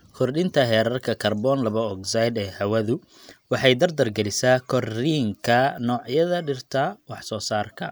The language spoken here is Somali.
Kordhinta heerarka kaarboon laba ogsaydh ee hawadu waxay dardar gelisaa korriinka noocyada dhirta wax-soo-saarka.